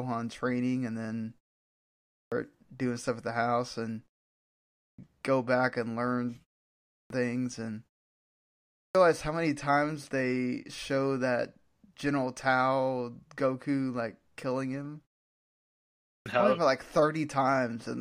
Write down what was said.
Gohan training, and then start doing stuff at the house, and you go back and learn things, and realize how many times they show that General Tao Goku like killing him it's how, probably like thirty times in